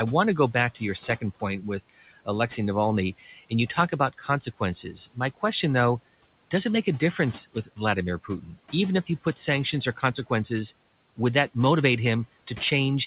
want to go back to your second point with Alexei Navalny, and you talk about consequences. My question, though, does it make a difference with Vladimir Putin? Even if you put sanctions or consequences, would that motivate him to change